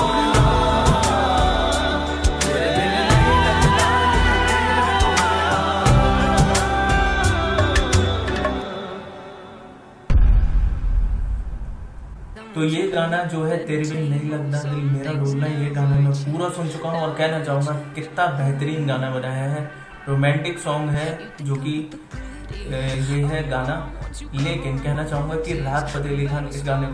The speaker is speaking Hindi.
तो ये गाना जो है तेरे बिन नहीं लगना दिल मेरा डोलना ये गाना मैं पूरा सुन चुका हूँ और कहना चाहूँगा कितना बेहतरीन गाना बनाया है रोमांटिक सॉन्ग है जो कि ये है गाना लेकिन कहना चाहूँगा कि राहत फतेह अली खान इस गाने